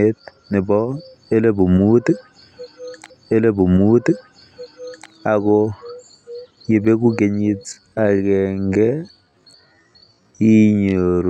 nebo elipu Mut akoyepeku kenyit agenge inyoruu